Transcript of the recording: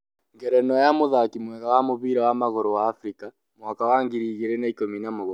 Ngerenwa ya mũthaki mwega wa mũbĩra wa magũrũ wa Afrika, mwaka wa ngiri igĩrĩ na ikũmi na